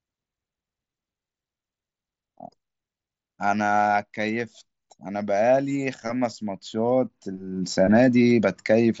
انا كيفت انا بقالي خمس ماتشات السنة دي بتكيف